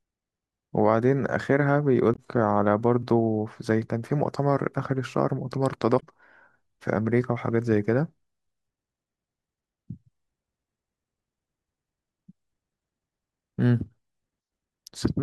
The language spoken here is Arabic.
وبعدين آخرها بيقول على برضو في- زي كان في مؤتمر آخر الشهر مؤتمر تضخم في أمريكا وحاجات زي كده امم ستين